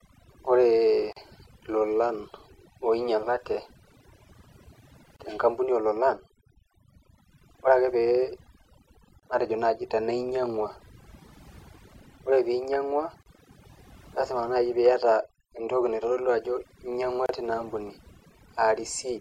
Ore ilolan oinyalate te enkampuni oo lolan, ore ake pee matejo naaji tana inyang'ua, ore pee inyang'ua, naa lazima naaji pee iaata entoki naitodolu ajo inyang'ua teina ampuni aa receipt